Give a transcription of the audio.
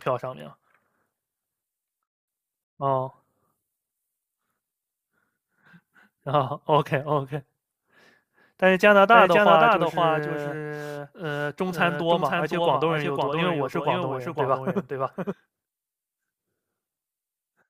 票上面了。哦，后 o k OK。但是加拿大的话，就是呃中餐多嘛，而且广东人又多，因为我是广东人，对吧？